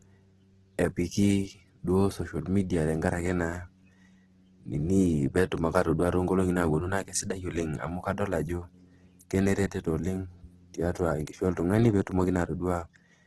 epiki duo social media peetumi naa indamunot sidan oleng amu kadol ajo keretisho tiatu enkishui oltung'ani